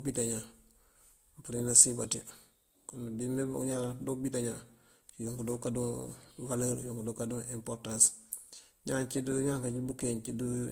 ubida ñaan. Umpën wí nasiyën baţí kon bí me buŋ ñaan dooţ ubida ñaan yunk dí ukaduŋ waloor yuŋ dí ukaduŋ importans. Ñaan kabúke nëcí